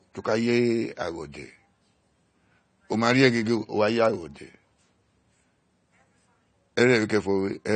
ti o ka yi ireye re ayo̦de o ma ri yi ee gege o wa yi re ayo̦de eren we kerenfo̦ we